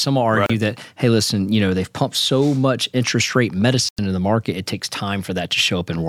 Some will argue right. that, hey, listen, you know, they've pumped so much interest rate medicine into the market, it takes time for that to show up and